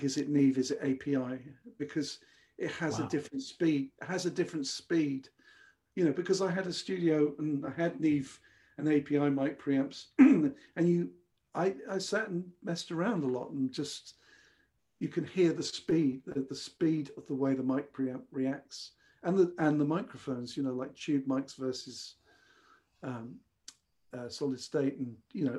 is it Neve? Is it API? Because it has wow. a different speed, has a different speed. You know, because I had a studio and I had Neve and API mic preamps, and you, I, I sat and messed around a lot and just, you can hear the speed, the, the speed of the way the mic preamp reacts, and the and the microphones. You know, like tube mics versus um, uh, solid state and you know